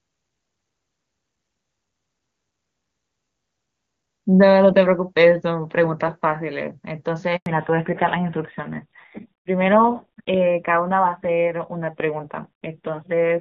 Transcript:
No, no te preocupes, son preguntas fáciles. Entonces, mira, te voy a explicar las instrucciones. Primero, eh, cada una va a hacer una pregunta. Entonces,